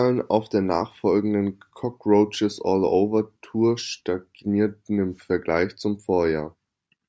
auf der nachfolgenden "Cockroaches-all-over"-Tour stagnierten im Vergleich zum Vorjahr.